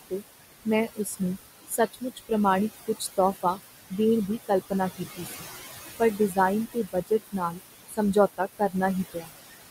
ਅਤੇ ਮੈਂ ਉਸ ਨੂੰ ਸੱਚਮੁੱਚ ਪ੍ਰਮਾਣਿਕ ਕੁੱਝ ਤੋਹਫ਼ਾ ਦੇਣ ਦੀ ਕਲਪਨਾ ਕੀਤੀ ਸੀ। ਪਰ ਡਿਜ਼ਾਈਨ 'ਤੇ ਬਜਟ ਨਾਲ ਸਮਝੌਤਾ ਕਰਨਾ ਹੀ ਪਿਆ।